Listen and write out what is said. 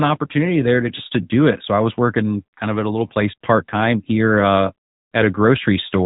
opportunity there to just to do it. So I was working kind of at a little place part time here uh, at a grocery store,